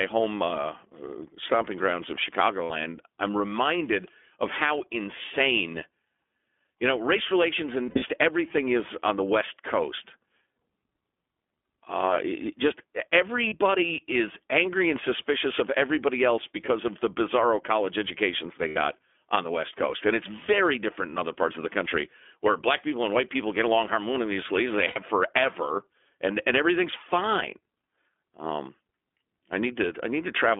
home uh, stomping grounds of Chicagoland, I'm reminded of how insane, you know, race relations and just everything is on the West Coast. Uh, just everybody is angry and suspicious of everybody else because of the bizarro college educations they got on the West Coast. And it's very different in other parts of the country where black people and white people get along harmoniously as they have forever and, and everything's fine. Um, I need to, I need to travel